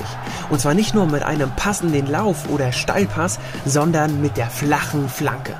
Und zwar nicht nur mit einem passenden Lauf oder Steilpass, sondern mit der flachen Flanke.